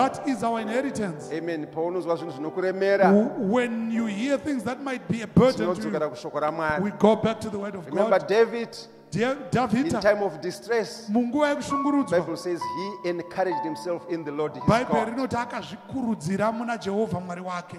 That is our inheritance. Amen. When you hear things that might be a burden to you, we go back to the word of Remember God. Remember David. In time of distress, Bible says he encouraged himself in the Lord his God.